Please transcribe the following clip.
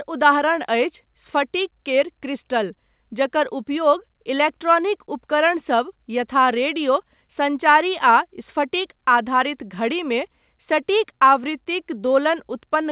उदाहरण अछि स्फटिक केर क्रिस्टल, जकर उपयोग इलेक्ट्रॉनिक उपकरण सब, यथा रेडियो, सञ्चारी आ स्फटिक आधारित घड़ीमे, सटीक आवृत्तिक दोलन उत्पन्न